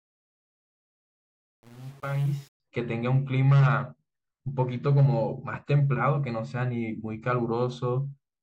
¿qué te parece un, un- un país que tenga un clima un poquito como más templado, que no sea ni muy caluroso